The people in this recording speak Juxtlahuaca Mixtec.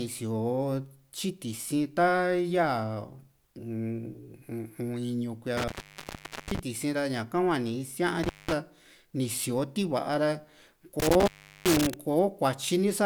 sio tyi tisi´n ta yaa u´un iñu kuíaa tisi´n ra ñaka hua ni isiari ha´ra ni sioo ti va´a ra kò´o kuatyi ni